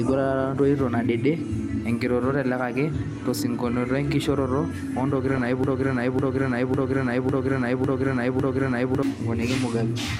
enkingurata nkoitoi nadede enkiroroto, teleleki o tesiokinoto enkishoroto o ntokitin naipotuni eponiki Mugambi.